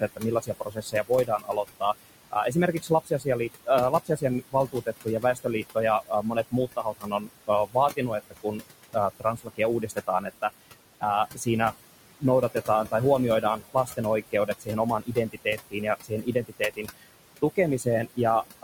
että millaisia prosesseja voidaan aloittaa. Äh, esimerkiksi lapsiasialiit- äh, valtuutettu ja väestöliitto ja äh, monet muut tahothan on vaatinut, että kun ää, translakia uudistetaan, että siinä noudatetaan tai huomioidaan lasten oikeudet siihen omaan identiteettiin ja siihen identiteetin tukemiseen. Ja